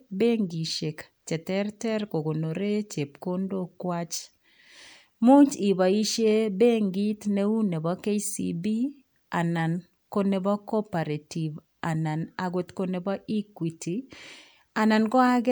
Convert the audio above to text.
benkishek cheterter kokonore chepkondok wach muuch iboishe benkit neu nebo KCB anan konebo Cooperative anan akot konebo Equity anan ko